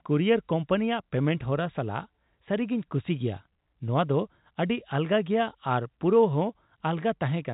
Courier ᱠᱳᱢᱯᱟᱱᱤᱭᱟᱜ payment ᱦᱚᱨᱟ ᱥᱟᱞᱟᱜ ᱥᱟᱹᱨᱤᱜᱮᱧ ᱠᱩᱥᱤ ᱜᱮᱭᱟ ᱾ ᱱᱚᱶᱟ ᱫᱚ ᱟᱹᱰᱤ ᱟᱞᱜᱟ ᱜᱮᱭᱟ ᱟᱨ ᱯᱩᱨᱟᱹᱣᱦᱚᱸ ᱟᱞᱜᱟ ᱛᱟᱦᱮᱸ